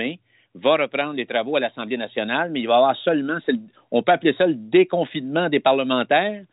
mai, va reprendre les travaux à l'Assemblée nationale, mais il va y avoir seulement, on peut appeler ça le déconfinement des parlementaires.